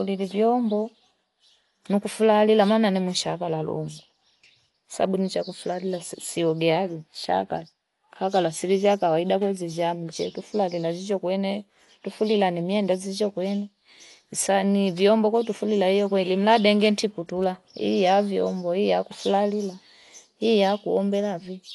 viombo na kufulalila maana nimushakala lalumba sabuni chakufulali la siogeagi shaka, sili ya kawaida kwada zezisia chetu flani nazicho kwene tufululilani miende ziso kwenu na sa viombo kwetu fulila iyo kweli imladi engemtipu tula iyaavyombo ii ya kufulalila ii yakulombela